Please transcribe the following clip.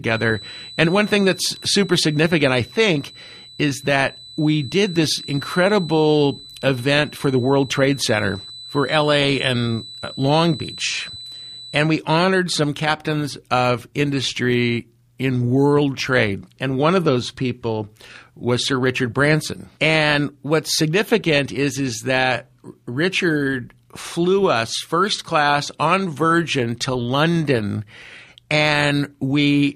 together. And one thing that's super significant, I think, is that we did this incredible event for the World Trade Center for LA and Long Beach. And we honored some captains of industry in world trade. And one of those people was Sir Richard Branson. And what's significant is, is that Richard flew us first class on Virgin to London, and we